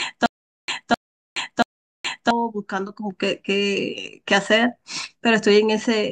buscando como qué, qué, qué hacer, pero estoy en ese,